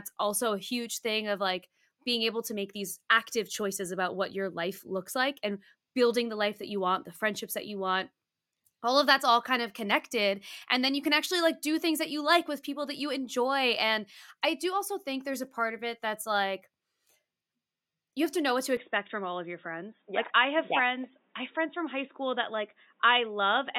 also a huge thing of like being able to make these active choices about what your life looks like and building the life that you want, the friendships that you want all of that's all kind of connected and then you can actually like do things that you like with people that you enjoy and i do also think there's a part of it that's like you have to know what to expect from all of your friends yeah. like i have yeah. friends i have friends from high school that like i love